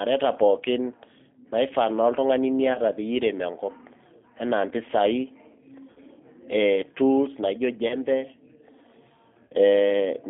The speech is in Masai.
inareta pookin, naifaa oltung'ani niata peiremie enkop, enaa impisai, tools naijo jembe,